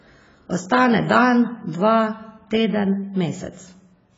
Ostane dan, dva, teden, mesec.